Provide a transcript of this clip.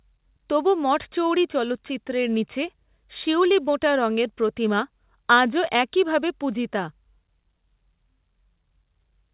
তবু মঠচৌরি চালচিত্রের নীচে, শিউলিবোঁটা রঙের প্রতিমা আজও একই ভাবে পূজিতা